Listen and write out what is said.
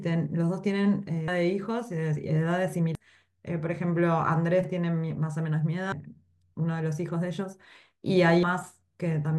ten- los dos tienen eh, de hijos y de- y de edades similares. Eh, por ejemplo, Andrés tiene mi- más o menos mi edad, uno de los hijos de ellos. Y ahí más que también